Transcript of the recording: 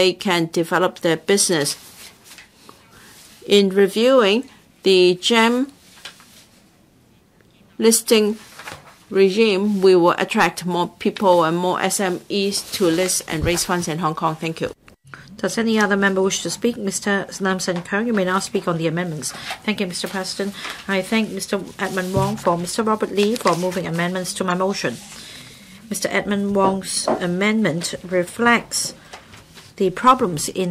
can develop their business. In reviewing the GEM listing regime, we will attract more people and more SMEs to list and raise funds in Hong Kong. Thank you. Does any other member wish to speak? Mr. Lam San-keung, you may now speak on the amendments. Thank you, Mr. President. I thank Mr. Edmund Wong for Mr. Robert Lee for moving amendments to my motion. Mr. Edmund Wong's amendment reflects the problems in